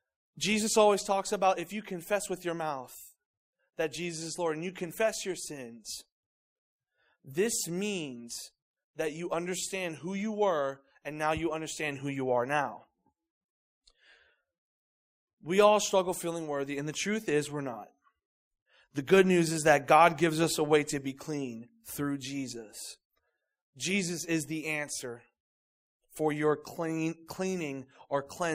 Jesus always talks about if you confess with your mouth that Jesus is Lord and you confess your sins, this means that you understand who you were and now you understand who you are now. We all struggle feeling worthy, and the truth is we're not. The good news is that God gives us a way to be clean through Jesus. Jesus is the answer for your clean, cleaning or cleansed